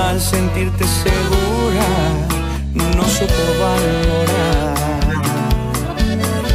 sentirte segura, no supo valorar.